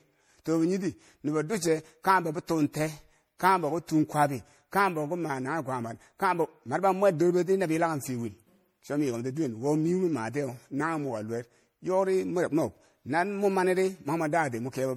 to bo nyiti nubo duche kaghembo bi tuun tee kaghem bo ki tuu kwaabi kaghem bo ki ma nanghen kwaamar kanghembo, maniba mwer dor ber ti nabo yilaken fiye win chomi yikomti duwewn wo miu mi matiyeu naghen muuka lowek yori mogmok nan mo mani dii mwa ma daa ti mwi kebo